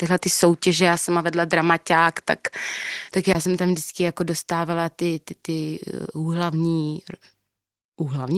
tyhle ty soutěže. Já sama vedla dramaťák, tak, tak já jsem tam vždycky jako dostávala ty, ty, ty eh, úhlavní, úhlavní?